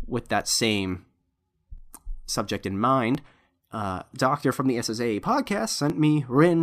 with that same subject in mind, uh, Doctor from the SSA podcast sent me Rin,